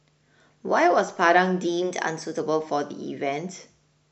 why was Padang deemed unsuitable for the event